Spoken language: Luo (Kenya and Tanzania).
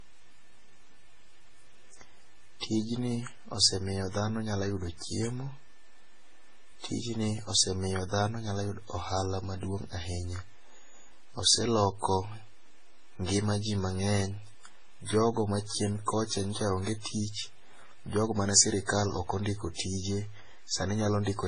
Tijni osemiyo dhano nyalo yudo chiemo, tijni osemiyo dhano nyalo yudo ohala maduong' ahinya ,oseloko ngima jii mang'eny jogo machien kocha nyicha onge tich, jogo mane sirikal ok ondiko tije sani nyalo ndikore